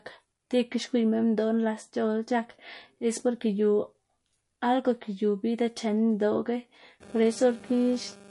tikga xwiyma lëꞌ minndoꞌ nlasc̲h̲ola c̲h̲ak, es porke yu algo ke yu vida chen minndoꞌga, por eso or ki